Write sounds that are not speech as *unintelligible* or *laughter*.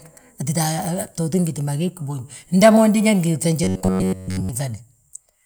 Tita bton gitim bâan wii tu boonji *unintelligible* bgo biinda gtídi ingíŧande,